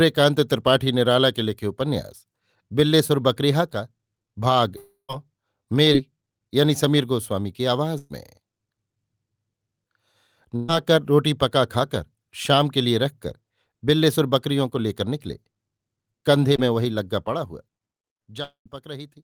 सूर्यकांत त्रिपाठी निराला के लिखे उपन्यास बिल्लेसुर बकरीहा का भाग मेरी यानी समीर गोस्वामी की आवाज में नहाकर रोटी पका खाकर शाम के लिए रखकर बिल्लेसुर बकरियों को लेकर निकले कंधे में वही लग्गा पड़ा हुआ जामुन पक रही थी